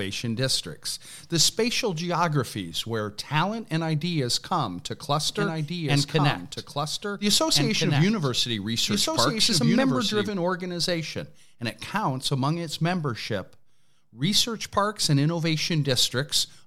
districts, the spatial geographies where talent and ideas come to cluster and connect. The Association of University Research Parks is a member driven organization, and it counts among its membership research parks and innovation districts